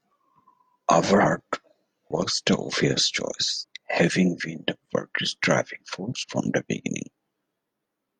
Aberhart was the obvious choice, having been the party's driving force from the beginning.